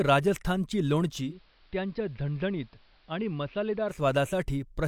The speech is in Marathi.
राजस्थानची लोणची त्यांच्या झणझणीत आणि मसालेदार स्वादासाठी